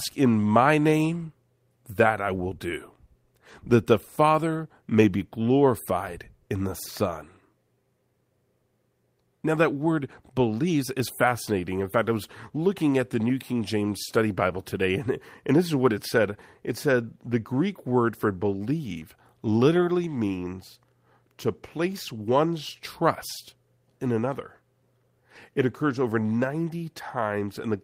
in my name, that I will do, that the Father may be glorified in the Son. Now, that word believes is fascinating. In fact, I was looking at the New King James Study Bible today, and, and this is what it said it said the Greek word for believe literally means to place one's trust in another. It occurs over 90 times in the